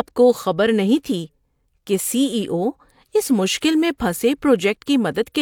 کو خبر نہیں تھی کہ سی ای او اس مشکل میں پھنسے پروجیکٹ کی مدد کے